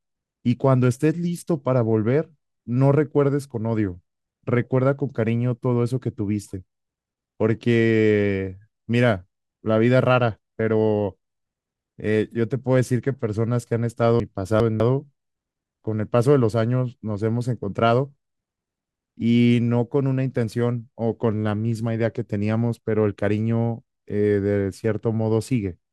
Y cuando estés listo para volver, no recuerdes con odio, recuerda con cariño todo eso que tuviste, porque mira, la vida es rara, pero eh, yo te puedo decir que personas que han estado en mi pasado, con el paso de los años nos hemos encontrado y no con una intención o con la misma idea que teníamos, pero el cariño eh, de cierto modo sigue,